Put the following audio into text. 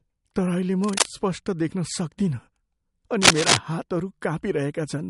तर अहिले म स्पष्ट देख्न सक्दिनँ अनि मेरा हातहरू काँपिरहेका छन्।